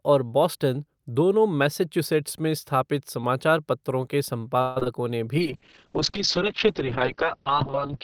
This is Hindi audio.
और बोस्टन, दोनों मैसाचुसेट्स में स्थापित समाचार पत्रों के संपादकों ने भी उसकी सुरक्षित रिहाई का आह्वान